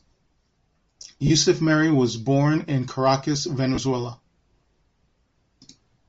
Yucef Merhi was born in Caracas, Venezuela.